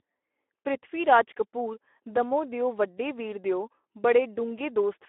ਪ੍ਰਿਥਵੀ ਰਾਜ ਕਪੂਰ ਦੱਮੋਂ ਦਿਓ ਵਡੇ ਵੀਰ ਦਿਓ ਬੜੇ ਡੂੰਘੇ ਦੋਸਤ